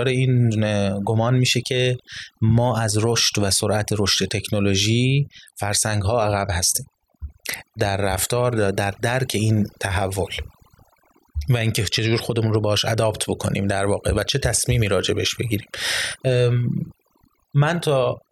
این گمان میشه که ما از رشد و سرعت رشد تکنولوژی فرسنگ ها عقب هستیم در رفتار در درک این تحول و اینکه چجور خودمون رو باش اداپت بکنیم در واقع و چه تصمیمی راجع بهش بگیریم من تا